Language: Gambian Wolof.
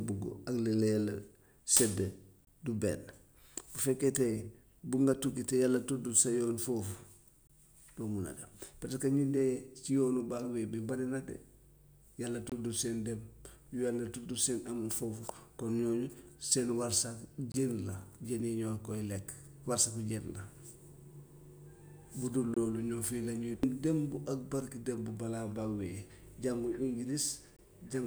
bugg ak li la yàlla séddee du benn, bu fekkee tey bugg nga tukki te yàlla tuddut sa yoon foofu doo mun a dem parce que ñi dee si yoonu bamway bi bariu na de yàlla tuddul seen dem, yàlla tuddul seen am foofu kon ñooñu seen wërsag jën la, jën yi ñoo koy lekk, wërsagu jën la. Bu dul loolu ñoom fii la ñuy ut démb ak barki démb balaa bamway, jànguñu english,